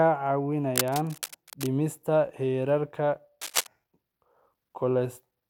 kaa caawinayaan dhimista heerarka